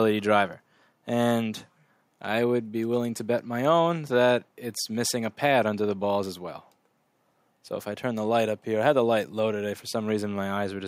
LED driver. And I would be willing to bet my own that it's missing a pad under the balls as well. So if I turn the light up here, I had the light low today. For some reason, my eyes were